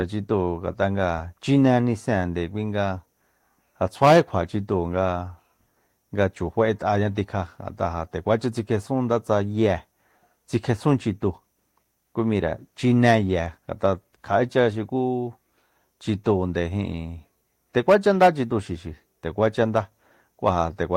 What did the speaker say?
chitúu ngat'a nga chine niséende kui nga ja tsjuají kjua chitu nga- nga chu fa'et'aña tikja ngat'a ja ndekuacha tsikjesún ndetsa ye tsikjesun chutúu kú m'íre chine ya ngat'a kja'écha xuku chitúunde ijin nde kuacha nda chitu xixi nde kuacha nda kú ja nde